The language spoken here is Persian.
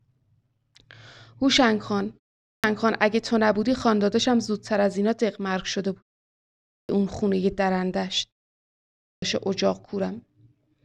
هوشنگ خان هوشنگ خان اگه تو نبودی خان داداشم زودتر از اینا دقمرگ شده بود اون خونه درندشت داداش اجاق کورم